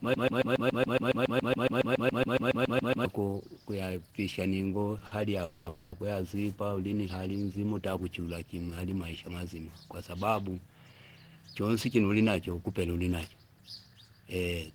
yakoukuyapisha ninga hali yak yazipa uli ni hali nzima utakuchula chimali maisha mazima kwasababu chansi chiulinacho kupeluli nacho eh.<